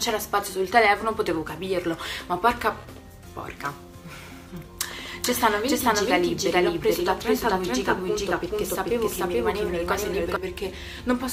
c'era spazio sul telefono, potevo capirlo, ma porca, porca, ci stanno 20 giga liberi, l'ho preso da 32 giga appunto perché sapevo che mi rimanevano le cose libere perché non posso